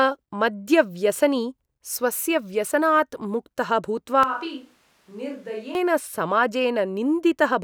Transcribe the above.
मद्यव्यसनी स्वस्य व्यसनात् मुक्तः भूत्वा अपि निर्दयेन समाजेन निन्दितः